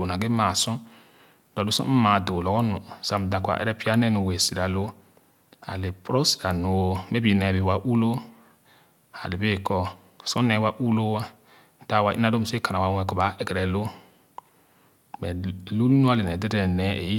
naghe maa sor wa lo sor m ma doo lorgor nu m da kɔ ɛrɛ pya nee nu wee sira loo ale poro sira nu may be nee bee wa uuh loo ale bee kɔ sor nee wa uuh loo a m da wa ona loo sa si wɛɛ kana wa muɛ kɔ ba ɛgere loo but lu nu ale nee defen nee é